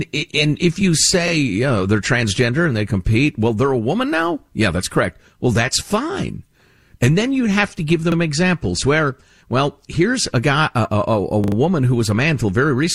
and if you say you know, they're transgender and they compete, well, they're a woman now. Yeah, that's correct. Well, that's fine. And then you'd have to give them examples where, well, here's a guy, a, a, a woman who was a man till very